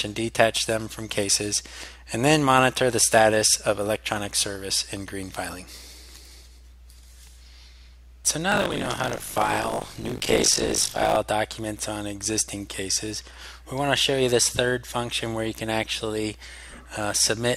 and detach them from cases, and then monitor the status of electronic service in green filing. So now that we know how to file new cases, file documents on existing cases, we want to show you this third function where you can actually uh, submit